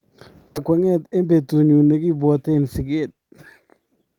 kang'weng'et eng' betunyu nekibwoten siget.